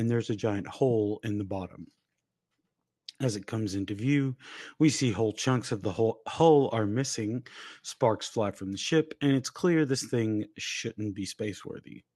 there's a giant hole in the bottom. As it comes into view, we see whole chunks of the hull are missing, sparks fly from the ship, and it's clear this thing shouldn't be spaceworthy.